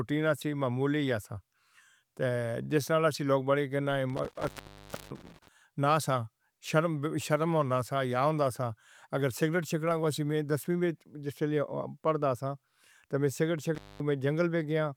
روٹین ہوتی ہے۔ معمولی ہے تو جس نارے سے لوگ بڑے کے نام نام سا شرم شرم نہ ہو جائے۔ اگر سگریٹ چھیڑنا ہو صرف دسویں میں پڑھنا تھا تو سگریٹ چھیڑنا میں جنگل گیا